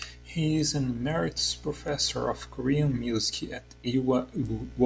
He is an emeritus professor of Korean music at Ewha